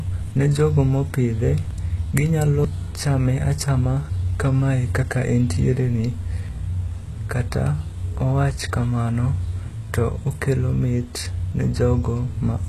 ne jogo mopidhe, ginyalo chame achama kamae kaka entiereni kata owach kamano to okelo mit ne jogo ma